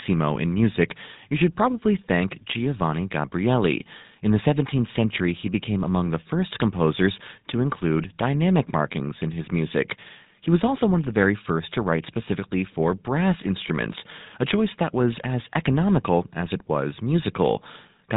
in music, you should probably thank Giovanni Gabrieli. In the 17th century, he became among the first composers to include dynamic markings in his music. He was also one of the very first to write specifically for brass instruments, a choice that was as economical as it was musical.